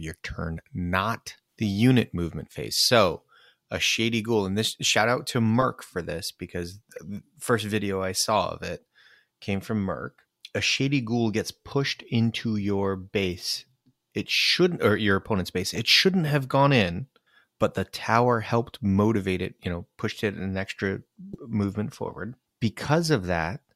your turn, not the unit movement phase. So a shady ghoul, and this shout out to Merk for this because uh, first video I saw of it came from Merc. A shady ghoul gets pushed into your base. It shouldn't, or your opponent's base. It shouldn't have gone in, but the tower helped motivate it. You know, pushed it an extra movement forward. Because of that,